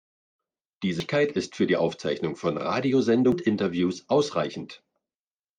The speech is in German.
Diese Geschwindigkeit ist für die Aufzeichnung von Radiosendungen und Interviews ausreichend.